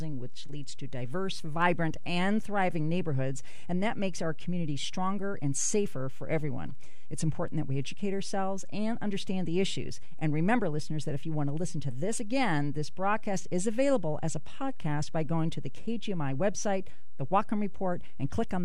which leads to diverse, vibrant, and thriving neighborhoods. And that makes our community stronger and safer for everyone. It's important that we educate ourselves and understand the issues. And remember, listeners, that if you want to listen to this again, this broadcast is available as a podcast by going to the KGMI website, the Whatcom Report, and click on